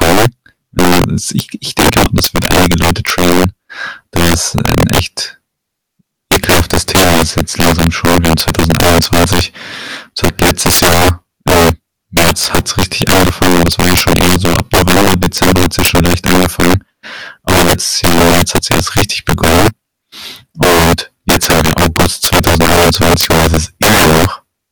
anfangen. Äh, das, ich, ich denke mal, das wird einige Leute triggern, da es ein echt ekelhaftes Thema ist jetzt langsam schon. Wir haben 2021. Es hat letztes Jahr im März hat es richtig angefangen, aber es war ja schon eher so ab November, Dezember hat es ja schon leicht angefangen. Aber letztes Jahr im März hat es ja erst richtig begonnen. Und jetzt haben wir August 2021 und es ist immer noch